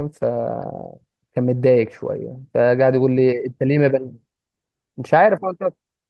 ف كان متضايق شويه فقعد يقول لي انت ليه ما بن... مش عارف